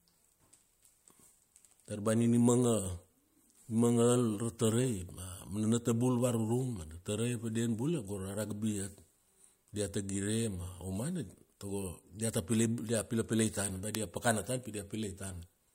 dar bea nina i manga manga al ra tarai, ma aumana natnabul varurung ma tarai, vaden bula go ra rugby iat. Diata gire ma, aumana tago diata pilai bula dia pilapilai tana ba dia pakana tana pi dia pilai tana.